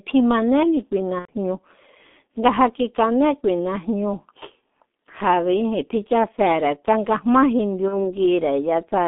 tjimanéni kui najñúu nga ja kikané kui najñúu ja ijin tjichasere tsanga jmá jindiunguire tsanga